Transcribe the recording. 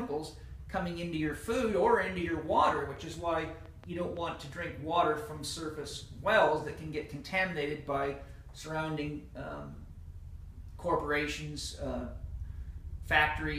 chemicals coming into your food or into your water, which is why you don't want to drink water from surface wells that can get contaminated by surrounding um, corporations, uh, factories,